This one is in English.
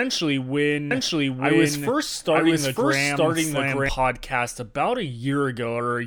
essentially, when I was first starting the Graham Slam podcast about a year ago or a